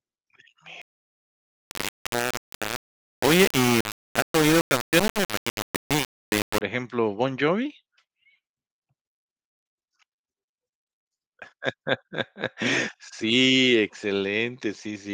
Ah, okey, claro, claro. Oye, y, mm, ¿has oído canciones? Me imagino que sí, de, por ejemplo, Bon Jovi. Sí, excelente, sí, sí,